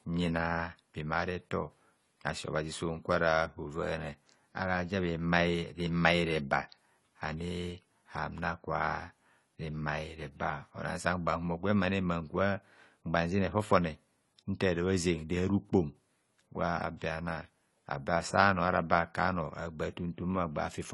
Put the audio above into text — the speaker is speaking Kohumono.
nyina bhimai aretor. Asi obhazi sunkara hovana ara ja rin mai reba ani hamuna kua rinmai reba ora sankubho nhumo gwem mmamgban zine fo fone ntara bhaze rehara ukpom gwabe bhana abe asa onor ara abe aka onor agba tuntunmor afi